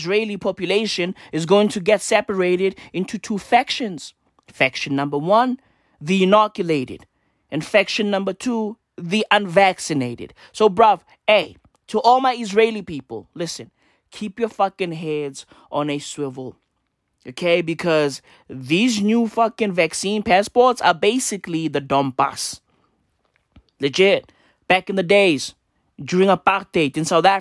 Israeli population is going to get separated into two factions. Faction number one, the inoculated, and faction number two, the unvaccinated. So, bruv, hey, to all my Israeli people, listen, keep your fucking heads on a swivel. Okay, because these new fucking vaccine passports are basically the dompas. Legit. Back in the days, during apartheid in South